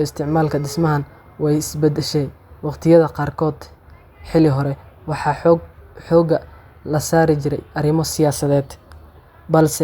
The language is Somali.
isticmaalka dhismahan way is beddeshay waqtiyada qaarkood. Xilli hore waxaa xoogga la saaray arrimo siyaasadeed, balse